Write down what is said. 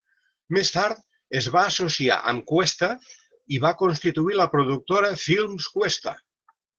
Més tard es va associar amb Cuesta i va constituir la productora Films Cuesta.